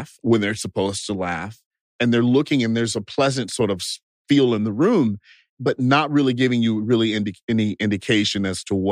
when they're supposed to laugh. And they're looking and there's a pleasant sort of feel in the room, but not really giving you really indi- any indication as to what,